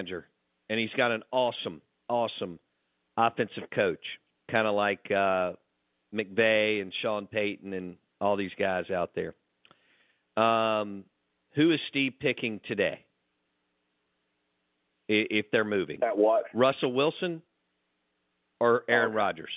manager, and he's got an awesome, awesome offensive coach, kind of like uh, McVay and Sean Payton and all these guys out there. Um, who is Steve picking today? If they're moving, at what Russell Wilson or Aaron uh, Rodgers?